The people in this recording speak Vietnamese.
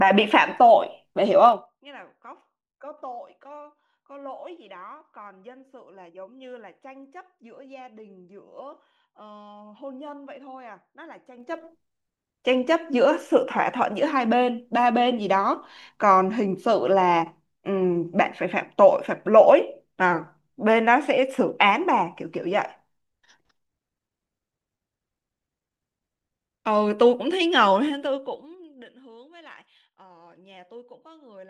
bà bị phạm tội bà hiểu không nghĩa là có có tội có có lỗi gì đó còn dân sự là giống như là tranh chấp giữa gia đình giữa ờ, hôn nhân vậy thôi à nó là tranh chấp tranh chấp giữa sự thỏa thuận giữa hai bên ba bên gì đó còn hình sự là ừm, bạn phải phạm tội phạm lỗi à, bên đó sẽ xử án bà kiểu kiểu vậy Ừ, tôi cũng thấy ngầu nên tôi cũng định hướng với lại ờ, nhà tôi cũng có người